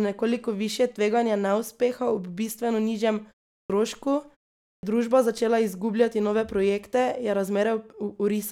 nekoliko višje tveganje neuspeha ob bistveno nižjem strošku, družba začela izgubljati nove projekte, je razmere orisal